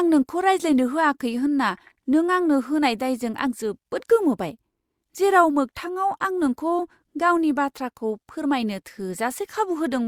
आं नोंखौ रायज्लायनो होआखै होन्ना नों आंनो होनाय दायजों आं जोबोद गोमोबाय, जेराव मोगथाङाव आं नोंखौ गावनि बाथ्राखौ फोरमायनो थोजासे खाबु होदोंमोन।